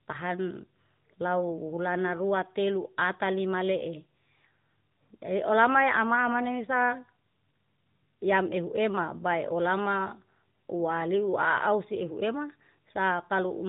tahan lau ulana rua telu atalima lee. Jaji olama e amamane sa yamehuema baeolama uwaliw ausi ehuema sakalu